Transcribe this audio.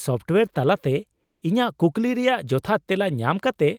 software ᱛᱟᱞᱟᱛᱮ ᱤᱧᱟᱹᱜ ᱠᱩᱠᱞᱤ ᱨᱮᱭᱟᱜ ᱡᱚᱛᱷᱟᱛ ᱛᱮᱞᱟ ᱧᱟᱢ ᱠᱟᱛᱮ